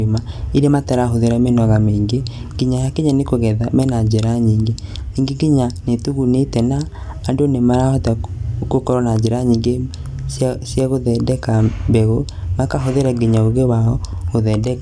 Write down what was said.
kũrĩma iria matarahũthĩra mĩnoga mĩingĩ. Nginya yakinya nĩ kũgetha, mena njĩra nyingĩ. Ningĩ nginya nĩ ĩtugunĩte na andũ ni marahota gũkorwo na njĩra nyingĩ ciagũthondeka mbegũ, magahũthĩra nginya ũgĩ wao gũthondeka